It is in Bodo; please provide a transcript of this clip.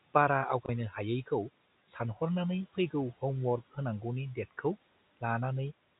बारा आवगायनो हायैखौ सानहरनानै फैगौ ह'मवर्क होनांगौनि डेटखौ लानानै